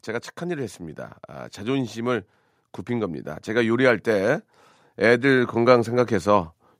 제가 착한 일을 했습니다. 아, 자존심을 굽힌 겁니다. 제가 요리할 때 애들 건강 생각해서